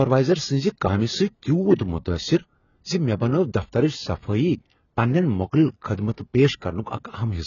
supervisor سٕنٛز کامہ سۭتۍ تیوٗت متاثر ز مےٚ بنٲو دفترچ صفایی پنٛنین موکلن خدمت پیش کرنک اکھ اہم